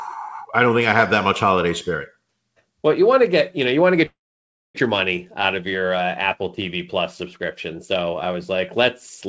I don't think I have that much holiday spirit well you want to get you know you want to get your money out of your uh, apple tv plus subscription so i was like let's